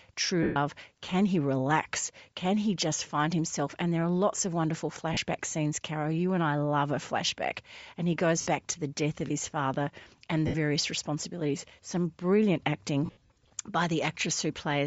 true love? Can he relax? Can he just find himself? And there are lots of wonderful flashback scenes, Caro. You and I love a flashback. And he goes back to the death of his father and various responsibilities. Some brilliant acting by the actress who plays